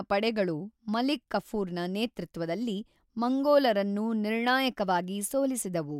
ಪಡೆಗಳು ಮಲಿಕ್ ಕಫೂರ್‌ನ ನೇತೃತ್ವದಲ್ಲಿ ಮಂಗೋಲರನ್ನು ನಿರ್ಣಾಯಕವಾಗಿ ಸೋಲಿಸಿದವು.